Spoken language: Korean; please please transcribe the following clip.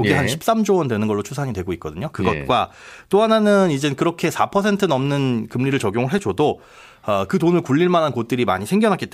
그게 예. 한 13조 원 되는 걸로 추산이 되고 있거든요. 그것과 예. 또 하나는 이젠 그렇게 4% 넘는 금리를 적용을 해줘도 어, 그 돈을 굴릴 만한 곳들이 많이 생겨났기